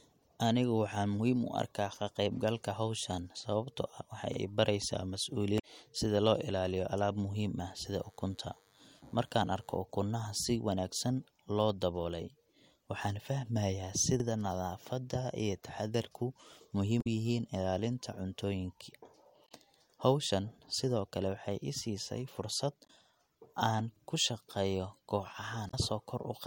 Aniga waxaan muhiim u arkaa kaqeyb galka howshan sababta oo ah waxeey ibareysaa masuuliyad sida loo ilaaliyo alaab muhiim ah sida ukunta, markaan arko ukuna si wanagsan loo daboole, waxaan fahmaaya sida nadafada iyo taxadarku muhiim uyihiin ilaalinta cuntooyinka, howshan sido kale waxeey isiisay fursad aan kushaqeeyo taas oo kor